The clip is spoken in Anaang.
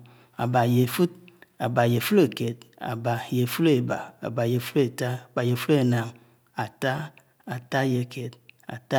àba mè efud. àba mè efudeked. àba mè èfudeba. àba mè èfudeta. àba mè èfuderaṉ. àta̱. àta mè kèd. áta